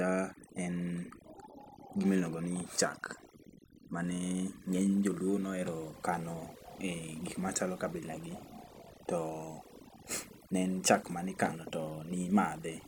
en gima iluongo ni chak. Mane ng'eny joluo ne ohero kano egik machalo kabilagi to ne en chak mane ikano to ne imadhe.